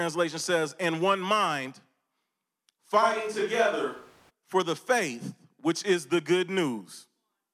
translation says, and one mind, fighting together for the faith, which is the good news.